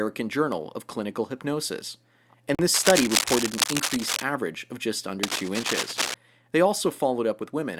American Journal of Clinical Hypnosis and this study reported an increased average of just under 2 inches. They also followed up with women